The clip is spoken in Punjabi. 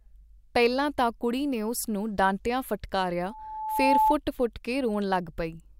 ਪਹਿਲਾਂ ਤਾਂ ਕੁੜੀ ਨੇ ਉਸ ਨੂੰ ਡਾਂਟਿਆ-ਫਟਕਾਰਿਆ, ਫੇਰ ਫੁਟ-ਫੁਟ ਕੇ ਰੋਣ ਲਗ ਪਈ.